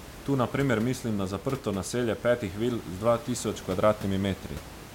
Tu na primer mislim na zaprto naselje petih vil z dva tisoč kvadratnimi metri.